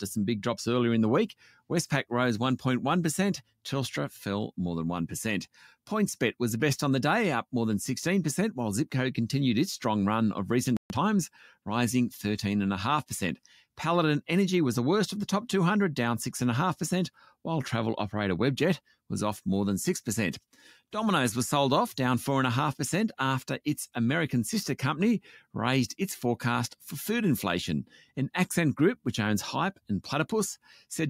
some big drops earlier in the week. Westpac rose 1.1%, Telstra fell more than 1%. PointsBet was the best on the day, up more than 16%, while Zipco continued its strong run of recent times, rising 13.5%. Paladin Energy was the worst of the top 200, down 6.5%, while travel operator Webjet was off more than 6%. Domino's was sold off, down 4.5%, after its American sister company raised its forecast for food inflation. And Accent Group, which owns Hype and Platypus, said